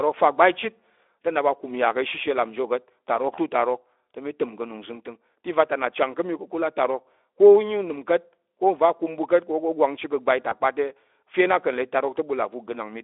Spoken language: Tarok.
fa gbai chit te nnap akum ya ka̱ ashe lap njo ka̱t, utarok te utarok te mi təm ka̱ nung nzəngtəng, te i va̱ ta nna chang ká̱ mi ka̱kul atarok ko u yi unəm ka̱t, ko uva̱ akum ɓu kang o ga o gwang chit ka̱ gbai ta kpa te, ɓu fe na ka̱ nlà itarok te ɓu là pa̱ ugənang mi